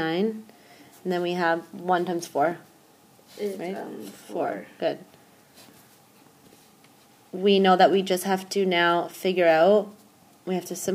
And then we have 1 times 4. It's, right? Um, four. four. Good we know that we just have to now figure out, we have to